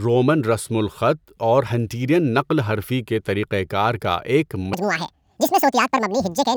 Roman رسم الخط اور ہنٹیرین نقل حرفی کے طریقہ کار کا ایک مجموعہ ہے جس میں صوتیات پر مبنی ہجے کے